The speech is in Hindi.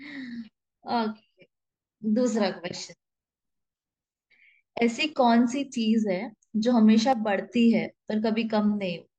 ओके दूसरा क्वेश्चन ऐसी कौन सी चीज है जो हमेशा बढ़ती है पर कभी कम नहीं हो-